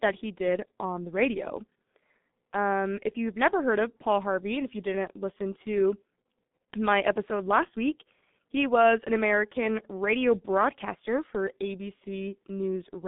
that he did on the radio. Um, if you've never heard of Paul Harvey, and if you didn't listen to my episode last week, he was an American radio broadcaster for ABC News